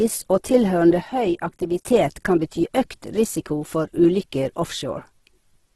og tilhørende høy aktivitet kan bety økt risiko for ulykker offshore.